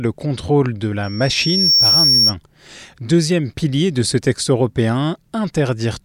le contrôle de la machine par un humain. Deuxième pilier de ce texte européen, interdire